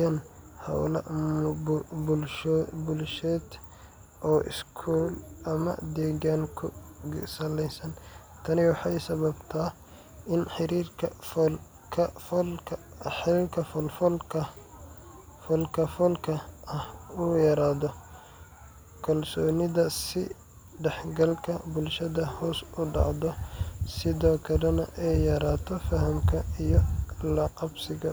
hawlo bulsheed oo iskuul ama deegaan ku saleysan. Tani waxay sababtay in xiriirka fool-ka-foolka ah uu yaraado, kalsoonidii is dhexgalka bulshada hoos u dhacdo, sidoo kalena ay yaraato fahamka iyo la-qabsiga